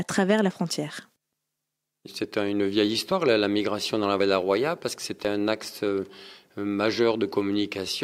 travers la frontière. C'est une vieille histoire, la, migration dans la vallée Roya, parce que c'était un axe euh, majeur de communication